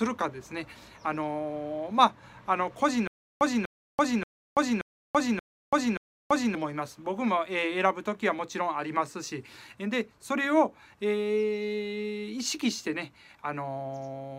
るかですね、あのまあ、あの個人の思います。僕も、えー、選ぶ時はもちろんありますし、で、それを、えー、意識してね、あの